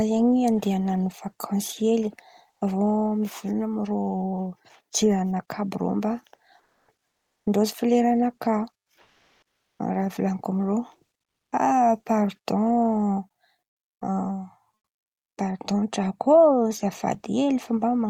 izen̈y andeha an̈ano vakansy hely, avô mivolan̈a amirô jirany nakà àby rô, mba andrôzy fle- flera nakà raha volan̈iko amindrô ah! Pardôn drako ô! Azafady hely fa, mba